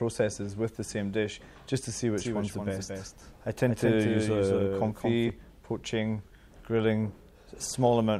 processes with the same dish just to see which one's the best. I tend to use a confit, poaching, grilling, small amount